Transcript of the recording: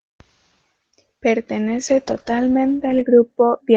Pertenece totalmente al grupo